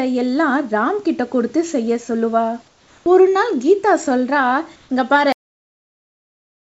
எல்லாம் ராம் கிட்ட கொடுத்து செய்ய சொல்லுவா ஒரு நாள் கீதா சொல்கிறா இங்கே பாரு